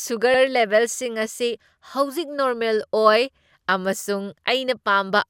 sugar ꯂꯦꯚꯦꯜꯁꯤꯡ ꯑꯁꯤ ꯍꯧꯖꯤꯛ ꯅꯣꯔꯃꯦꯜ ꯑꯣꯏ ꯑꯃꯁꯨꯡ ꯑꯩꯅ ꯄꯥꯝꯕ